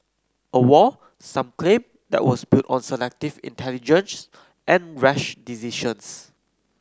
a war some claim that was built on selective intelligence and rash decisions